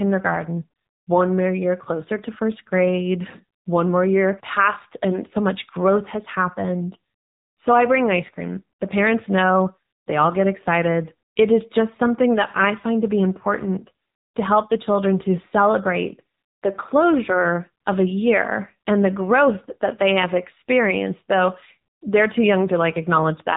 kindergarten, one more year closer to first grade, one more year passed and so much growth has happened. So I bring ice cream. The parents know, they all get excited. It is just something that I find to be important to help the children to celebrate the closure of a year and the growth that they have experienced, though they're too young to like acknowledge that.